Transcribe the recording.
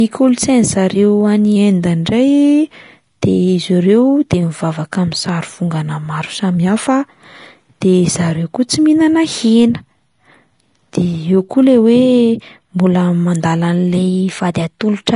kolontsain'zareo any Inde indray de izy ireo de mivavaka amin'ny sary vongana maro samihafa, de zareo koa tsy mihinana hena, de eo koa ilay hoe mbola mandala an'ilay vady atolotra